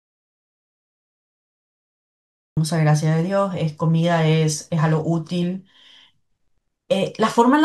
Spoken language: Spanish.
famosa gracia de Dios, es comida, es, es algo útil. eh, la forma en